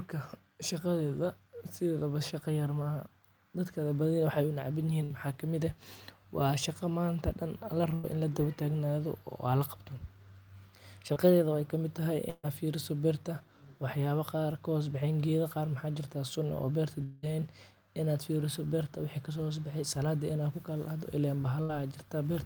shaqadeda sidhedawa shaqa yar maaha dadka badhi waxee u necban yihin maxaa waye waa shaqa manta dan ranto in la dawa tagnadho oo laqabto shaq deda maxee kamiid tahay in ee berta wax yala kahosbaxen waxyala qar oo maxaa jira geedha dilan in aa firiso beerta waxaa kaso hos baxe salada in aa ku kalahdo lin bahala beerta